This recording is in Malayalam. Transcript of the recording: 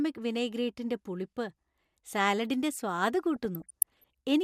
വിനൈഗ്രേറ്റിന്‍റെ പുളിപ്പ് , സാലഡിന്‍റെ സ്വാദ് കൂട്ടുന്നു ,